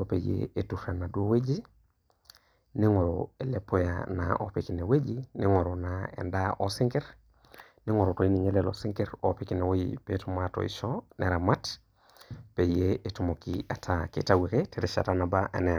peyie etur enaduo wueji, neing'oru eele puuya naa opik eene wueji, neing'oru naa en'daa osinkir, neing'oru toi ninye lelo sinkir oopik iine wueji peetum atoisho, neramat peyie etumoki ataa keitau aake terishata naba enaa